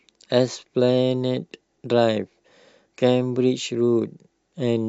Esplanade Drive Cambridge Road and